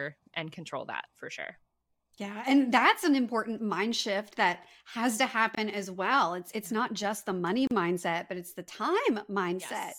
and control that for sure. Yeah, and that's an important mind shift that has to happen as well. It's it's not just the money mindset, but it's the time mindset. Yes.